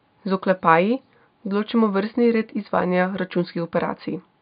Z oklepaji določimo vrstni red izvajanja računskih operacij.